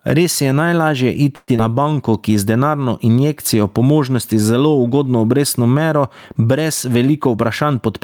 Res je najlaže iti na banko, ki z denarno injekcijo, po možnosti z zelo ugodno obrestno mero, brez veliko vprašanj podpre